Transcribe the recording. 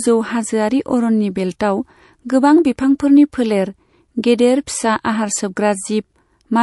गोजौ हाजोआरि अरननि बेल्टआव गोबां बिफांफोरनि फोलेर, गेदेर फिसा आहार सोबग्रा जिब,